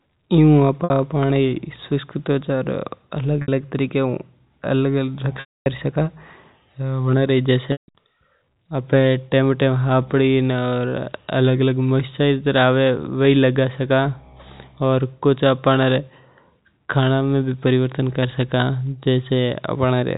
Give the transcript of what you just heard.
ऐयो तो आपा आपणे शुष्क त्वचा री रक्षा अलग-अलग तरीके हु करी सकु। जैसे आपा तेमो तेम हिनन करनो और अलग अलग मोइस्चराइज़र लगावणो चाहिजे और अपने खाने मे भी परिवर्तन कर सका।